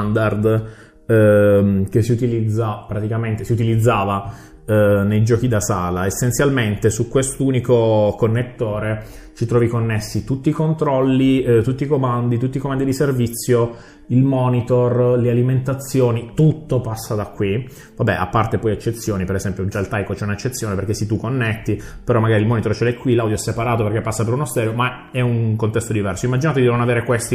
standard ehm, che si utilizza praticamente, si utilizzava eh, nei giochi da sala. Essenzialmente su quest'unico connettore ci trovi connessi tutti i controlli, eh, tutti i comandi, tutti i comandi di servizio il monitor, le alimentazioni, tutto passa da qui. Vabbè, a parte poi eccezioni, per esempio già il Taiko c'è un'eccezione perché se tu connetti, però magari il monitor ce l'hai qui, l'audio è separato perché passa per uno stereo, ma è un contesto diverso. Immaginate di non avere questi